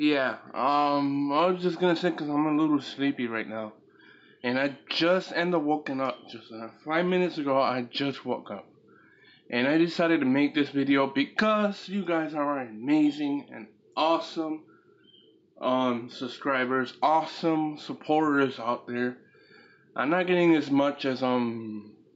yeah, um, I was just gonna say because I'm a little sleepy right now, and I just end up waking up just uh, five minutes ago. I just woke up, and I decided to make this video because you guys are amazing and awesome um, subscribers, awesome supporters out there. I'm not getting as much as um